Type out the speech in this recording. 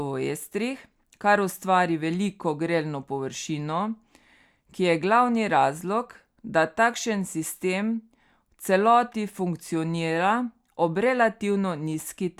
v estrih, kar ustvari veliko grelno površino, ki je glavni razlog, da takšen sistem v celoti funkcionira ob relativno nizki